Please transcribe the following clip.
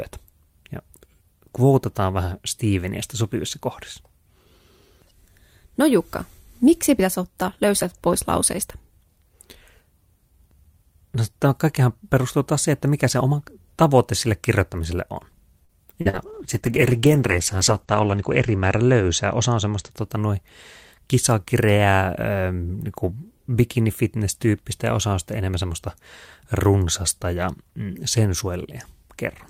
Ja vähän Steveniästä sopivissa kohdissa. No Jukka, miksi pitäisi ottaa löysät pois lauseista? No, tämä kaikkihan perustuu taas siihen, että mikä se oma tavoite sille kirjoittamiselle on. Ja sitten eri genreissähän saattaa olla niin kuin eri määrä löysää. Osa on semmoista tota, noin kisakireää, ähm, niin kuin bikini fitness tyyppistä ja osa on sitten enemmän semmoista runsasta ja mm, sensuellia kerronta.